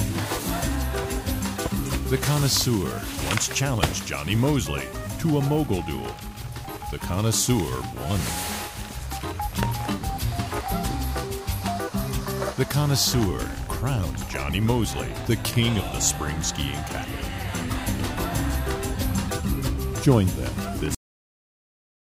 The connoisseur once challenged Jonny Moseley to a mogul duel. The connoisseur won. The connoisseur crowned Jonny Moseley the king of the spring skiing capital. Join them this spring.